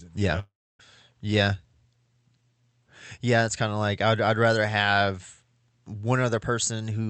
Yeah. You Yeah. Yeah, it's kind of like I'd I'd rather have one other person who